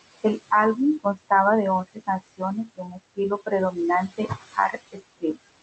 El álbum constaba de once canciones de un estilo predominante hardstyle.